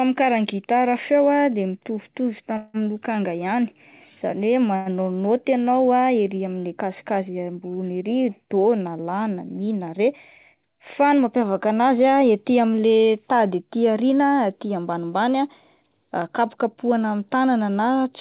famokaran'ny gitara feo ah de mitovitovy tamin'ny lokanga ihany izany hoe manao naoty ianao ery kazikazy ambony ery: dô na la na mi na re, fa ny mampiavaka anazya ah ety amin'le tady aty aoriana aty ambanimbany, kapokapoina amin'ny tanàna na